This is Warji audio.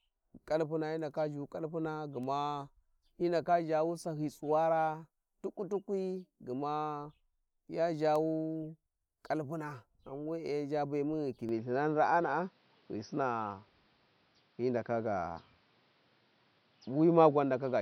kalpuna hi ndaka zhu kalpuna gma hi ndaka zhawu sahyi, tsuwa tikwi tukwi gma ya zhawu kalpuna ghan we`e yan thabe mun ghi kini thining ra'a na'a ghi sina hi ndaka ga wima gwannkaka ga